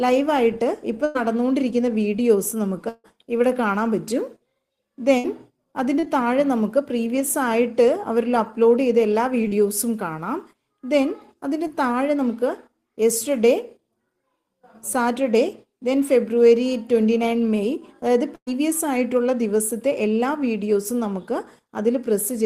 ലൈവായിട്ട് ഇപ്പോൾ നടന്നുകൊണ്ടിരിക്കുന്ന വീഡിയോസ് നമുക്ക് ഇവിടെ കാണാൻ പറ്റും ദെൻ അതിൻ്റെ താഴെ നമുക്ക് പ്രീവിയസ് ആയിട്ട് അവരിൽ അപ്ലോഡ് ചെയ്ത എല്ലാ വീഡിയോസും കാണാം ദെൻ അതിൻ്റെ താഴെ നമുക്ക് yesterday Saturday then February twenty nine May അതായത് പ്രീവിയസ് ആയിട്ടുള്ള ദിവസത്തെ എല്ലാ വീഡിയോസും നമുക്ക് അതിൽ പ്രസ്